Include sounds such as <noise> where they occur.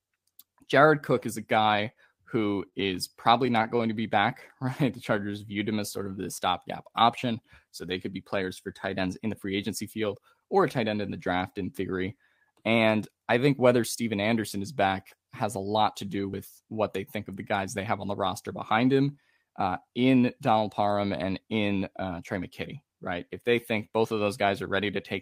Jared Cook is a guy who is probably not going to be back, <laughs> right? The Chargers viewed him as sort of this stopgap option. So they could be players for tight ends in the free agency field or a tight end in the draft in theory. And I think whether Stephen Anderson is back has a lot to do with what they think of the guys they have on the roster behind him uh, in Donald Parham and in uh, Tre' McKitty, right? If they think both of those guys are ready to take